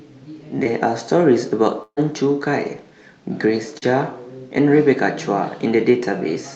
There Are stories about Tan Choo Kai Grace Chia and Rebecca Chua in The Database